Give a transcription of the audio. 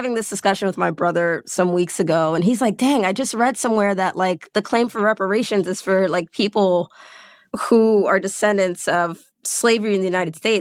having this discussion with my brother some weeks ago, and he's like, dang, I just read somewhere that like the claim for reparations is for like people who are descendants of slavery in the United States.